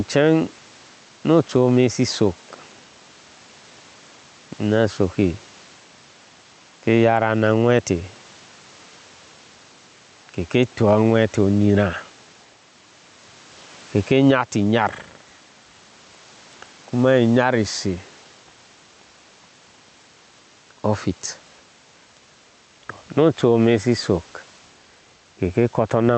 cheŋ ni ochu eme ishi inshok ina shoki ke yara na ŋweteh keketua a jweteh onyira keke nyatinyar kuma iyar ishe nu ochu eme shin shok keke koto ni